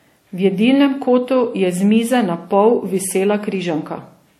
V jedilnem kotu je z mize napol visela križanka.